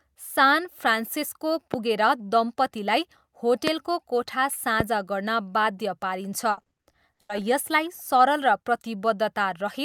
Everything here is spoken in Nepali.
सान फ्रान्सिस्को पुगेर, दम्पतीलाई होटेलको कोठा साझा गर्न बाध्य पारिन्छ, र यसलाई सरल र प्रतिबद्धतारहित